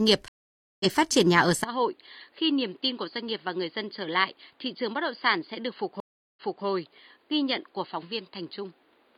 nghiệp phát triển nhà ở xã hội. Khi niềm tin của doanh nghiệp và người dân trở lại, thị trường bất động sản sẽ được phục hồi, ghi nhận của phóng viên Thành Trung.